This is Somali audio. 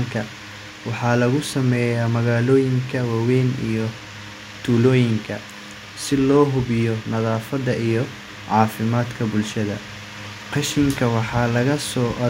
Waxaa lagu sameeyaa magaalooyinka waaweyn iyo tuulooyinka si loo hubiyo nadaafadda iyo caafimaadka bulshada. Qashinka waxaa laga soo